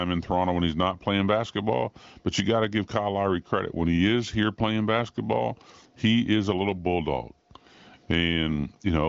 in Toronto when he's not playing basketball, but you got to give Kyle Lowry credit. When he is here playing basketball, he is a little bulldog. And, you know,